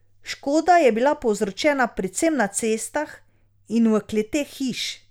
Škoda je bila povzročena predvsem na cestah in v kleteh hiš.